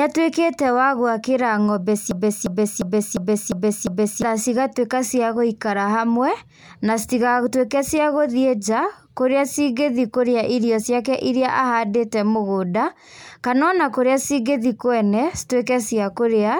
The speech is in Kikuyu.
nĩatuĩkĩte wa gwakĩra ng'ombe ciake cigatuĩka cia gũikara hamwe, na citigatuĩke cia gũthiĩ nja, kũrĩa cingĩthiĩ kũrĩa irio ciake iria ahandĩte mũgũnda, kana ona kũrĩa cingĩthiĩ kwene, cituĩke cia kũrĩa